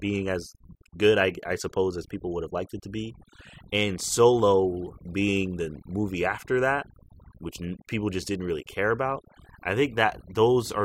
being as good, I, I suppose, as people would have liked it to be, and Solo being the movie after that, which people just didn't really care about. I think that those are